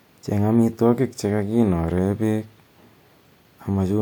Cheeng' amitwogiik chega kinoree beek ama